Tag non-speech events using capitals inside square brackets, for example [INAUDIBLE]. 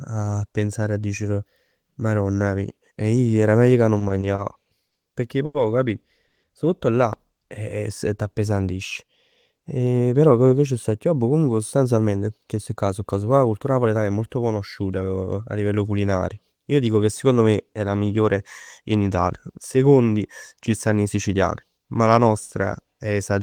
a pensare e dicere, Maronna mij, e ij era meglio ca nun magnav. Pecchè poi capit, s' vott là e s'appesantisc. E [HESITATION] però che c' sta chiù? Vabbe sostanzialmente cheste'ccà so 'e cose. Poi 'a cultura napoletana è molto conosciuta a livello culinario. Io dico che seconodo me è la migliore in Italia. Secondi ci stann 'e sicilian. Ma la nostra è